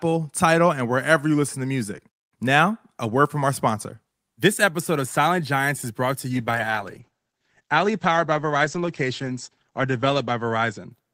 Apple, Tidal, and wherever you listen to music. Now, a word from our sponsor. This episode of Silent Giants is brought to you by Alley. Alley, powered by Verizon locations, are developed by Verizon,